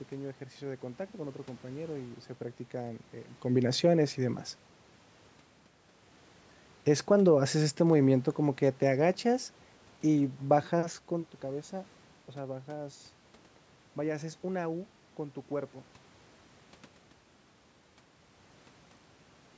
pequeño ejercicio de contacto con otro compañero y se practican eh, combinaciones y demás. Es cuando haces este movimiento como que te agachas y bajas con tu cabeza, o sea, bajas, vaya, haces una U con tu cuerpo.